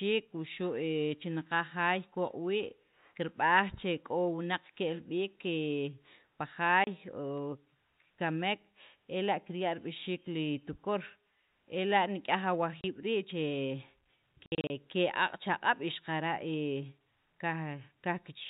wuxu' he chinaqaj jaay koq' wii' kirb'aj che k'o wunaq ke'l b'iik pa jaay o kikamek ela' kirya' rib'ixiik li tukor ela' nik'yaj awajiib' rii' ke'aq' chaq'ab' y xaqara' he kajkichijij